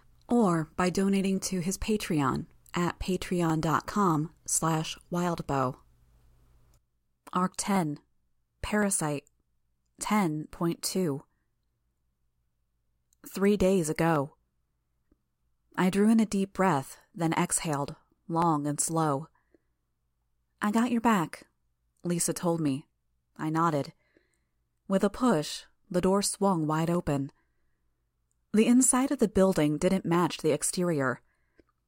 or by donating to his Patreon at patreon.com slash wildbow. Arc 10 Parasite 10.2 Three days ago. I drew in a deep breath, then exhaled, long and slow. I got your back, Lisa told me. I nodded. With a push, the door swung wide open. The inside of the building didn't match the exterior.